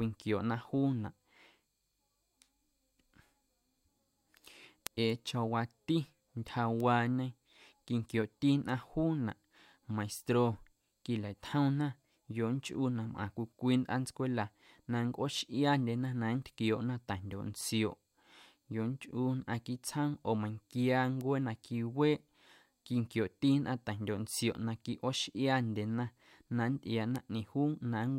cwinquiooꞌna juunaꞌ ee chawaati ntyjawaañe quinquiooꞌti nnꞌaⁿ juunaꞌ meistro quilatjom yoonchꞌu na mꞌaⁿ cwii cwii ntꞌaantscwela na nncꞌooxꞌiaandyena na nntquiooꞌna tajndyooꞌ ntsioꞌ yoonchꞌu, nnꞌaⁿ quiiꞌ tsjoom oo meiⁿnquia ncuee na quiweeꞌ quinquiooꞌti nnꞌaⁿ ta̱jndyooꞌ ntsioꞌ na quiꞌooxꞌiaandyena na nntꞌiaana ꞌñeeⁿ juu na